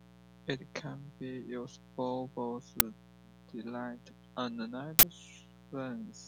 It can be used for both daylight and night scenes.